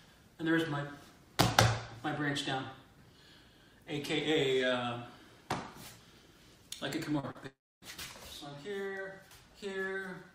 and there's my, my branch down. AKA, uh, like a Kimura, So I'm here, here,